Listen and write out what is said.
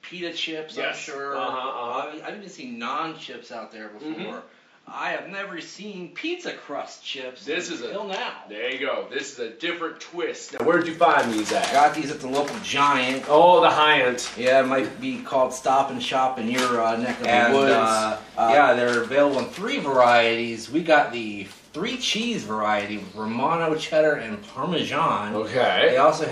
pita chips, yes. I'm sure. Uh -huh, uh -huh. I've even seen naan chips out there before. Mm -hmm. I have never seen pizza crust chips this is until a, now. There you go. This is a different twist. Now, where'd you find these at? Got these at the local Giant. Oh, the Giant. Yeah, it might be called Stop and Shop in your uh, neck of and, the woods. Uh, uh, yeah, they're available in three varieties. We got the three cheese variety Romano cheddar and Parmesan. Okay. They also